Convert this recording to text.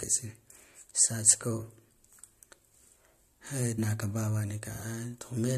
tsine, tsatska naka babo nika a duh mena